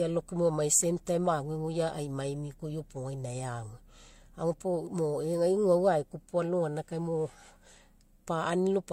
alao ke emai same time oi a'imaimi koa iopoga inae agu. egai guau aekupu alogaina kaimo, paani lo